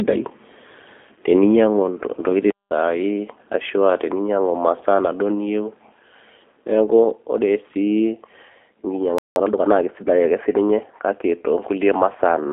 teninyiangu intokitin saai ashuua teninyiangu imasaa inaduo niyieu neeku ore sii enkinyiang'ata olduka naa keisidai ake siininye kake toonkulie masaa